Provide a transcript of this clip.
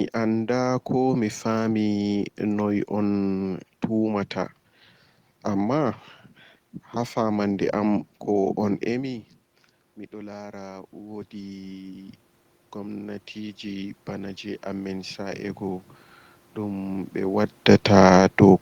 goɗɗo am kala leddi ndi ardibe man wadai ɗatal anditinowal hokku ɗum ɗum hokkata himɓe leddi man wada ko haandi pat hokkata sembe sam jotta bana wiugo ɓe wia kala mbewa pat ɓe hirsan